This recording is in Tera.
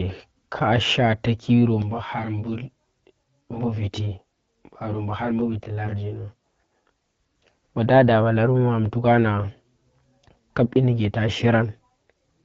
ka shwataki ro mbu har mbu lar mbu viti. Ɓaro mbu har mbu viti larji nang mbu ta da balar bu magham to ka na kap dyi ndike ta shirang